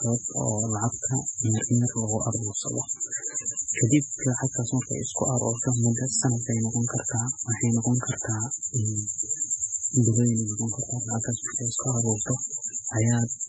lacagta inyar inyar loguarursado kadib muda ayey noqoni karta biloyin ayey noqoni karta makra ey lacagta iskuarurtoo aya